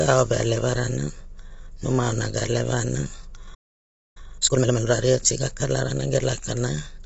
ao vealeva rana nama aona ga alevana skul melomelo avaria te ga kala rana ge lakana